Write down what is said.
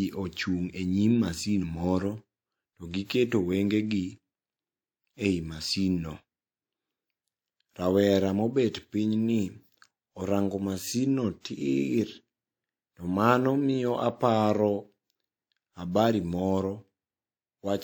ochung' e nyim masin moro to giketo wengegi ei masin no. Rawera mobet piny ni orango masin no tir. Mano miyo aparo abari moro wach